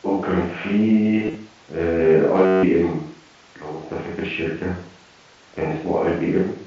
وكان في آه، اي بي ام لو انت فاكر شركة كان اسمها اي بي ام